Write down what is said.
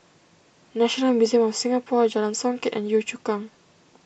National Museum of Singapore Jalan Songket and Yio Chu Kang